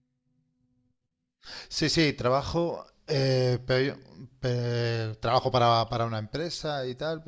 Sí, sí, trabajo, eh, pero yo- pe- trabajo para, para una empresa y tal,